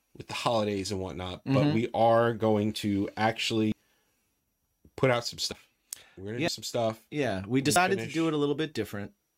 with the holidays and whatnot, mm-hmm. but we are going to actually put out some stuff. We're gonna yeah. some stuff. Yeah, we decided to do it a little bit different.